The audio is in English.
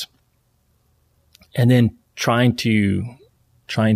and then trying to trying